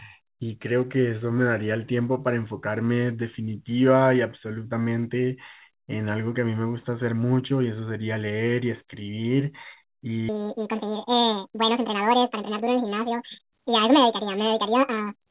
y creo que eso me daría el tiempo para enfocarme definitiva y absolutamente en algo que a mí me gusta hacer mucho y eso sería leer y escribir y, y conseguir eh, buenos entrenadores para entrenar duro en el gimnasio y a eso me dedicaría, me dedicaría a, a